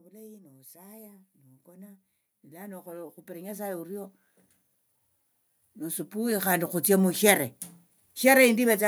ovulayi nosaya nokona lano okhola okhupira nyasaye orio ne subui khandi khutsia musherehe sherehe yindi ivetsanga